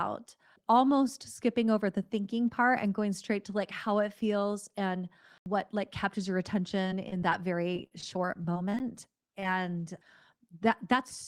about almost skipping over the thinking part and going straight to like how it feels and what like captures your attention in that very short moment and that that's